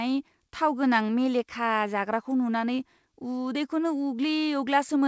थाव गोनां मेलेखा जाग्राखौ नुनानै उदैखौनो उग्लि उग्लासो